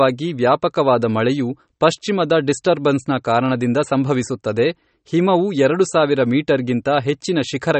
ವ್ಯಾಪಕವಾದ ಮಳೆಯು ಪಶ್ಚಿಮದ ಡಿಸ್ಟರ್ಬನ್ಸ್ ನ ಕಾರಣದಿಂದಾಗಿ ಸಂಭವಿಸುತ್ತದೆ, ಹಿಮವು ಎರಡು ಸಾವಿರ ಮೀಟರ್ಗಿಂತ ಹೆಚ್ಚಿನ